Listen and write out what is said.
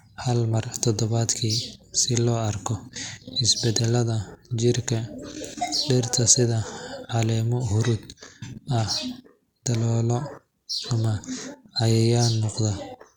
hal mar toddobaadkii si loo arko isbeddelada jirka dhirta sida caleemo huruud ah, daloolo, ama cayayaan muuqda.